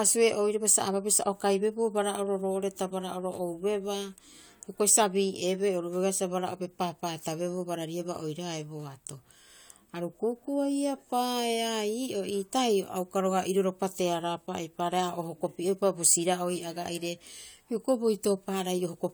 asu'ee oiraba sa ababee sa o kaibeboo bara'oro roo'ore ta bara'oro oubebaa, hioko'i sa bii'eebee oru begaa sa bara'obe paapaata beboo barariaba oiraae boato. Aru ku'uku'uai eapaaea. Ha ii'oo ii tahio a uka roga'a iroropa tearaapa, eipaareha a o hoko pi'eupa bo sira'oi aga'ire. Hioko'i bo itoopa- harai o hoko